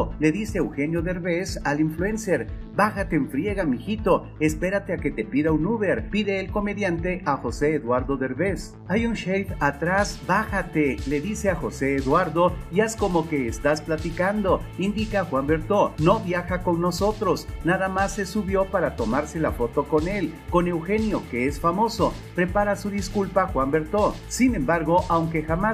le dice Eugenio Derbez al influencer. Bájate en friega, mijito. Espérate a que te pida un Uber. Pide el comediante a José Eduardo Derbez. Hay un shade atrás, bájate, le dice a José Eduardo y haz como que estás platicando, indica Juan Bertó. No viaja con nosotros, nada más se subió para tomarse la foto con él, con Eugenio, que es famoso. Prepara su disculpa Juan Bertó. Sin embargo, aunque jamás